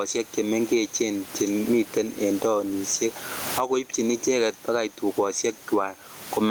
dukoshek chemengechen chemiten en taonishek ak koibchin icheket bakai dukosh chwak